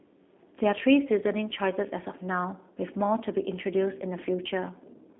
there are three seasoning choices as of now with more to be introduce in the future